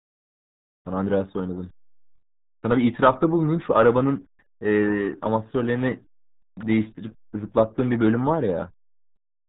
San Andreas oynadım. Sana bir itirafta bulunayım. Şu arabanın e, amortisörlerini değiştirip zıplattığım bir bölüm var ya.